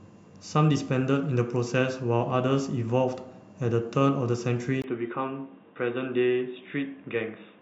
some disbanded in the process while others evolved at the turn of the century to become present day street gangs